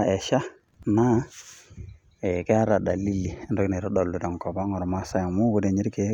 esha naa, eh keeta dalili etoki naitodolu tenkop ang irmasaae amu, ore ninye irkeek.